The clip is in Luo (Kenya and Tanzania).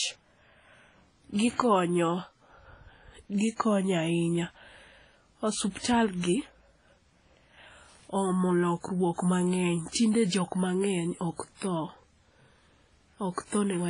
gikonyo ,gikonyo ahinya . Osuptal gi oomo lokruok mang'eny. Tinde jok mang'eny ok tho, ok tho niwach